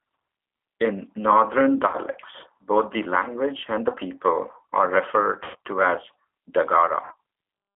In northern dialects, both the language and the people are referred to as Dagara.